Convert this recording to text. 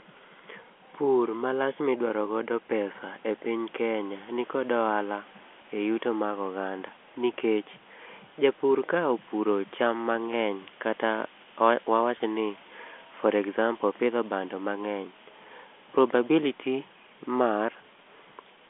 Pur malach midwaro godo pesa e piny Kenya nikod ohala e yuto mag oganda nikech, japur ka opuro cham mang'eny kata wawach ni for example opidho bando mang'eny, probability mar